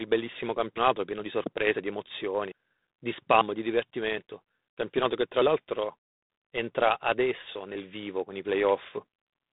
il bellissimo campionato pieno di sorprese, di emozioni, di spam, di divertimento. Campionato che tra l'altro entra adesso nel vivo con i playoff.